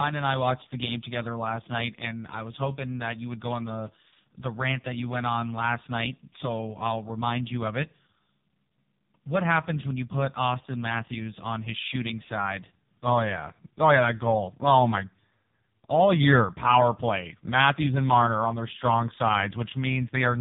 Ryan and I watched the game together last night, and I was hoping that you would go on the the rant that you went on last night. So I'll remind you of it. What happens when you put Auston Matthews on his shooting side? Oh yeah, oh yeah, that goal. Oh my, all year power play. Matthews and Marner on their strong sides, which means they are